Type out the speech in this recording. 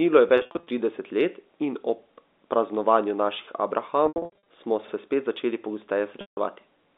Minilo je več kot trideset let in ob praznovanju naših abrahamov smo se spet začeli pogosteje srečevati.